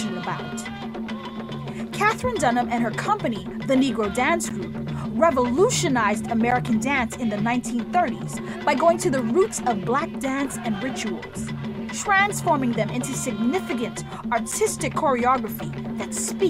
about. Katherine Dunham and her company, the Negro Dance Group, revolutionized American dance in the 1930s by going to the roots of black dance and rituals, transforming them into significant artistic choreography that speaks